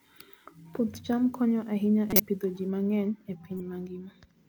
Puoth cham konyo ahinya e pidho ji mang'eny e piny mangima.